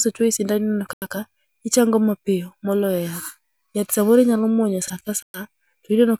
kosechwoyi sindan ineno kaka ichango mapiyo moloyo muonyo yath. Yath samoro inyalo muonyo sa ka sa, to ineno